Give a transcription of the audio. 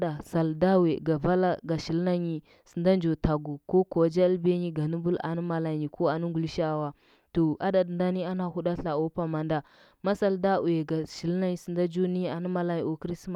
aɗa sal da uya ga vala ga shilnanyi sɚnda njo tagu ko kuwa ja ɗɚlbiyanyi gadɚmbulu anɚ malanyi ko anɚ ngulishaa wa to adati ndani ana huɗatla o pamanda ma salda uya ga shilnanyi sɚnda jo ninyi nɚ malanyi o krismas